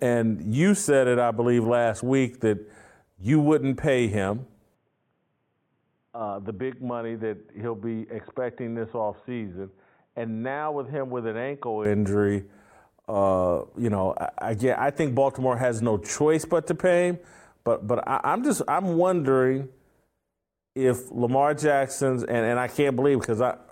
and you said it, I believe, last week that you wouldn't pay him uh, the big money that he'll be expecting this offseason. And now with him with an ankle injury, uh, you know, I, I, think Baltimore has no choice but to pay him. But, but I, I'm just, I'm wondering – if Lamar Jackson's and, and I can't believe because I